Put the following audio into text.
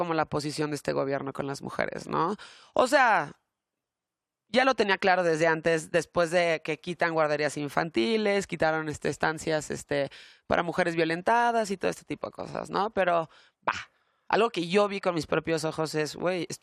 como la posición de este gobierno con las mujeres, ¿no? O sea, ya lo tenía claro desde antes, después de que quitan guarderías infantiles, quitaron este, estancias este, para mujeres violentadas y todo este tipo de cosas, ¿no? Pero algo que yo vi con mis propios ojos es, güey,